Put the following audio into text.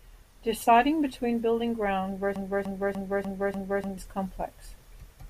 Deciding between building ground- versus is complex.